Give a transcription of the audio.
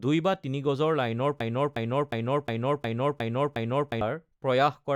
দুই বা তিনি গজৰ লাইনৰ এটাৰ প্ৰয়াস